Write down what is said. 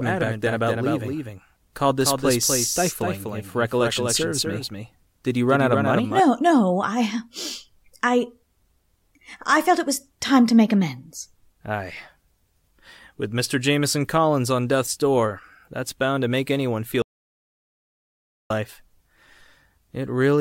adamant back then about leaving. Called this place stifling, if recollection serves me. Did you run out of money? No, no, I. I. I felt it was time to make amends. Aye. With Mr. Jameson Collins on death's door, that's bound to make anyone feel life. It really